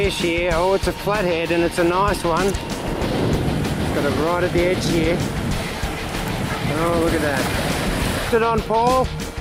fish here. Oh, it's a flathead and it's a nice one. got it right at the edge here. Oh, look at that. it on, Paul?